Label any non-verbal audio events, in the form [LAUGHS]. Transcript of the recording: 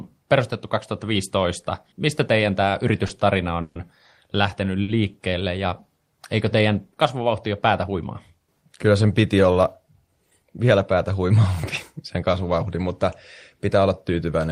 perustettu 2015. Mistä teidän tämä yritystarina on lähtenyt liikkeelle ja eikö teidän kasvuvauhti jo päätä huimaa? Kyllä sen piti olla vielä päätä huimaampi [LAUGHS] sen kasvuvauhdin, mutta pitää olla tyytyväinen,